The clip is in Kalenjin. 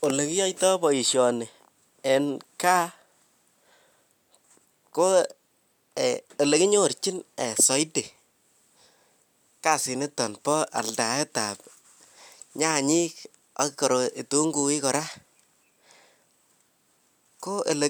Olekiyoito boisioni en gaa ko olekinyorchin soiti kasiniton bo aldaet ab nyanyiik ak kitunguik kora, ko